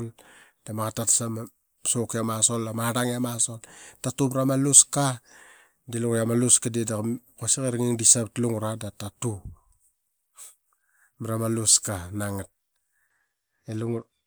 i. Da ma qaqet tatas ama soku i ama sol ama arlang i ama sol. Tatu mrama luska de lungure i da ma aluska de quasik i ra ngangdik savat lungra dap ta tu marama luska nangat